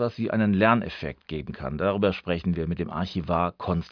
wie einen Lerneffekt geben kann, darüber sprechen wir mit dem Archivar Konstantin